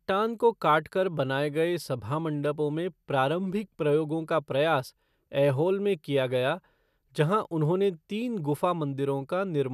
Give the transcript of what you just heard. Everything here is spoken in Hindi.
चट्टान को काटकर बनाए गए सभा मण्डपों में प्रारंभिक प्रयोगों का प्रयास ऐहोल में किया गया, जहाँ उन्होंने तीन गुफा मंदिरों का निर्माण